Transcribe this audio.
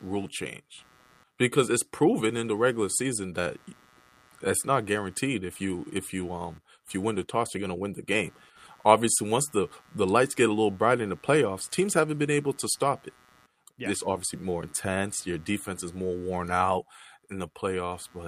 rule change because it's proven in the regular season that that's not guaranteed. If you if you um if you win the toss, you're gonna win the game. Obviously, once the the lights get a little bright in the playoffs, teams haven't been able to stop it. Yeah. It's obviously more intense. Your defense is more worn out in the playoffs. But